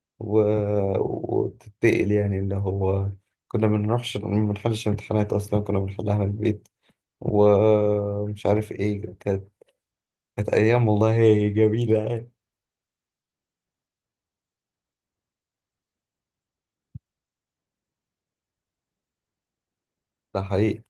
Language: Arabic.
و... وتتقل يعني اللي هو كنا بنروحش ما بنحلش امتحانات أصلا كنا بنحلها من البيت ومش عارف ايه كانت كانت أيام والله جميلة يعني ده حقيقي